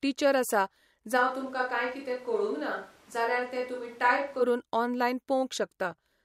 Teacher आसा जावं तुमकां कांय कितें कळुंक ना जाल्यार ते तुमी टायप करुन ऑन्लायन पोवंक शकता.